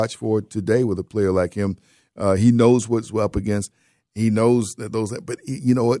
watch for today with a player like him. Uh, he knows what's up against. He knows that those. But he, you know what?